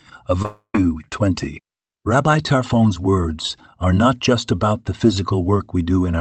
Avotu 20. Rabbi Tarfon's words are not just about the physical work we do in